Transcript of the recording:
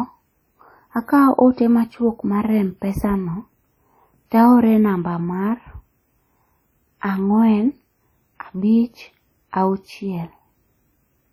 akawo ote machuok mar Mpesa no to aoro e namba mar ang'wen abich auchiel.